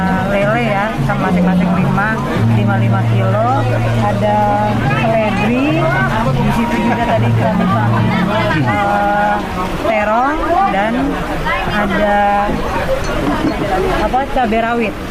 lele ya, sama masing-masing 5, 5-5 kilo. terong dan ada apa cabai rawit